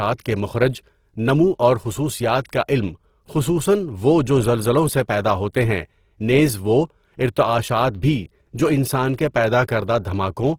کے مخرج، نمو اور خصوصیات کا علم خصوصاً وہ جو زلزلوں سے پیدا ہوتے ہیں نیز وہ ارتعاشات بھی جو انسان کے پید اکردہ دھماکوں